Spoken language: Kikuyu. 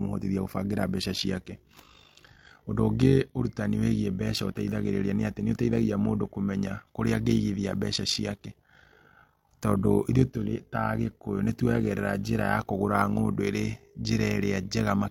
kũmũhotithia mũndũ gũbangĩra mbeca ciake. Ũndũ ũngĩ ũrutani wĩgiĩ mbeca ũteithagia nĩatĩ, nĩ ũteithagia mũndũ kũmenya kũrĩa angĩigithia mbeca ciake. Tondũ ithuĩ twĩta Agĩkũyũ, nĩ tuoyagĩrĩra njĩra ya kũgũra ng'ũndũ ĩrĩ, njĩra ĩrĩa njega